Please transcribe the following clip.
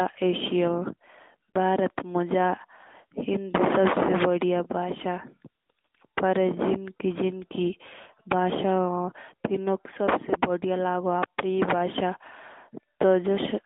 या भारत मुंज सबसे बढ़िया हिंदी माननीय। पीआर जो जंजी भासा बोलो सो तेसी बढ़िया